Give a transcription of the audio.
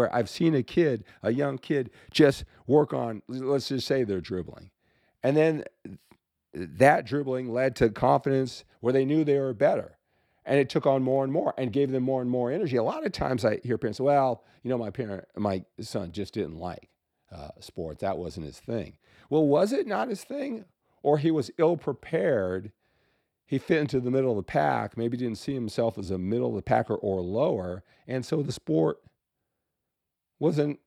where I've seen a kid, a young kid, just work on, let's just say they're dribbling. And then that dribbling led to confidence where they knew they were better. And it took on more and more and gave them more and more energy. A lot of times I hear parents, well, you know, my parent, my son just didn't like uh, sports. That wasn't his thing. Well, was it not his thing? Or he was ill prepared he fit into the middle of the pack, maybe didn't see himself as a middle of the packer or lower. And so the sport wasn't